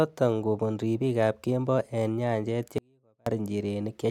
kobun ripikab kemboi eng nyanjet njirenik